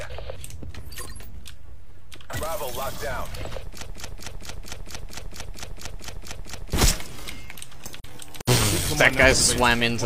Bravo locked down. that guy swam into